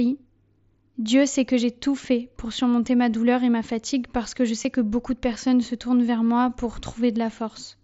Dieu sait que j'ai tout fait pour surmonter ma douleur et ma fatigue parce que je sais que beaucoup de personnes se tournent vers moi pour trouver de la force.